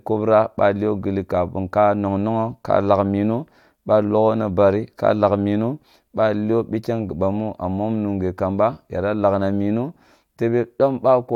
kubra ba boo dilli kafin ka neng nogho ka lagh mino ba logho ne bari ka lagh mino ba loo bikyang yi ba mu a mm nunfe kamba yara lagh na mino tebe dom boko